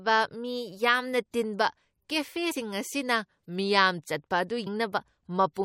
ꯃꯤ ꯌꯥꯝꯅ ꯇꯤꯟꯕ ꯀꯦꯐꯦꯁꯤꯡ ꯑꯁꯤꯅ ꯃꯤꯌꯥꯝ ꯆꯠꯄ ꯑꯗꯨ ꯌꯦꯡꯅꯕ ꯃꯄꯨꯡ